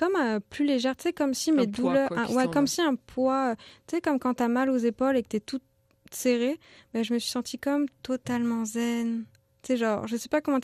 comme euh, plus légère, tu sais, comme si mes douleurs, ouais, comme si un poids, euh, tu sais, comme quand t'as mal aux épaules et que t'es toute serrée, mais ben, je me suis sentie comme totalement zen. Tu sais, genre, je sais pas comment